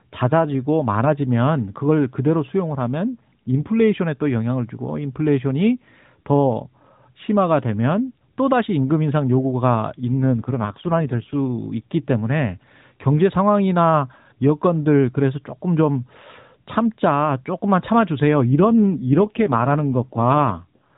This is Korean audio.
잦아지고 많아지면 그걸 그대로 수용을 하면 인플레이션에 또 영향을 주고 인플레이션이 더 심화가 되면 또다시 임금 인상 요구가 있는 그런 악순환이 될 수 있기 때문에 경제 상황이나 여건들 그래서 조금 좀 참자 조금만 참아주세요 이런 이렇게 말하는 것과